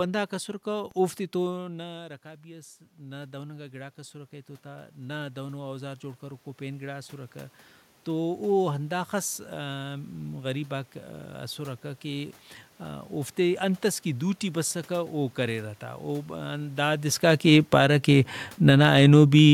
بندغاک اسرکہ اوفتے تو نہ رکابی اس نہ دہننگا گڑاک اسرکہ ایتوتا نہ دہنو اوزار جوڑکروکو پین گڑا اسرکہ تو او ہنداخس غریباک اسرکہ کہ اوفتے انتس کہ دوٹی بسکہ او کریرہ تا او دا حد اسکا کہ پارہ کہ ننا اینو بھی